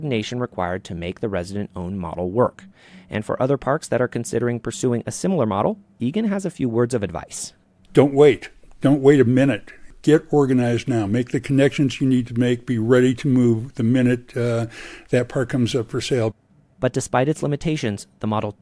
coordination required to make the resident owned model work. And for other parks that are considering pursuing a similar model, Egan has a few words of advice. Don't wait. Don't wait a minute. Get organized now. Make the connections you need to make. Be ready to move the minute uh, that park comes up for sale. But despite its limitations, the model